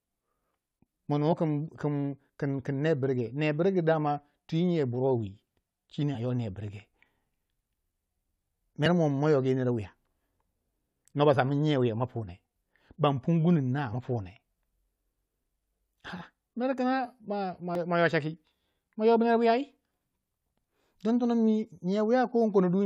ma nuwei kin ner birge ner bige dama twi nyiya burwa wi shine a ywa ner birge, mer mo min ma ywagi ner wiya no ba samun ner wiya maya puni ban pun gunu inna ma puni mer ma yo chaki, mayobu ner wiya ai don tono mi nyiay wiya ko onyikono du